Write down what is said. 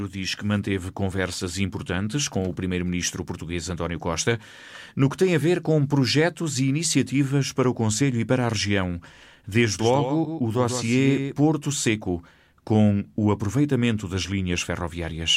diz que manteve conversas importantes com o primeiro-ministro português António Costa no que tem a ver com projetos e iniciativas para o Conselho e para a região. Desde logo, o dossiê Porto Seco, com o aproveitamento das linhas ferroviárias.